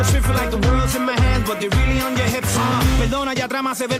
the trip. Feel like the world's in my hands, but they are really on your hips. Uh. Perdona, ya trama, se ve el